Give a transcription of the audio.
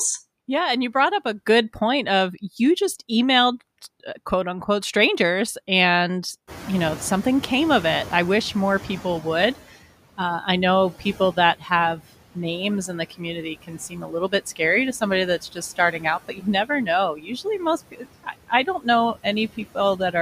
Yeah, and you brought up a good point of you just emailed uh, quote unquote strangers and you know something came of it. I wish more people would. Uh, I know people that have names in the community can seem a little bit scary to somebody that's just starting out, but you never know. Usually, most people, I, I don't know any people that